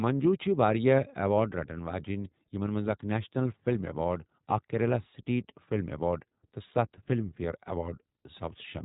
منجو چھِ واریاہ ایوارڈ رٹن واجٮ۪ن یِمَن منٛز اکھ نیشنل فلم ایوارڈ، اکھ کیرالہ سٹیٹ فلم ایوارڈ تہٕ ستھ فلم فیئر ایوارڈ ساؤتھ